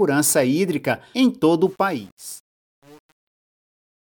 segurança hídrica em todo o país. O objetivo é